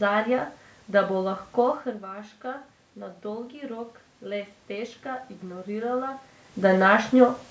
opozarja, da bo lahko Hrvaška na dolgi rok le stežka ignorirala današnjo